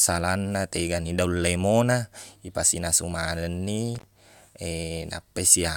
salangna, tegani daung lemona. Ipasinasu maneng ni nappai